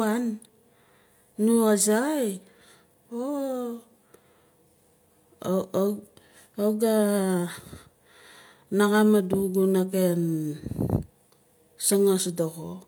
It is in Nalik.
wan nu azaxai oh kawit ga ngaxam adu guna ken sangaas dox